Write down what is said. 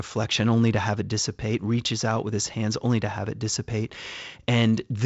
reflection only to have it dissipate, reaches out with his hands only to have it dissipate. And